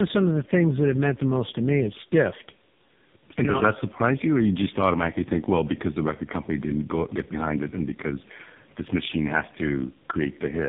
some of the things that have meant the most to me have stiffed. And you know, does that surprise you, or you just automatically think, well, because the record company didn't go, get behind it, and because this machine has to create the hit.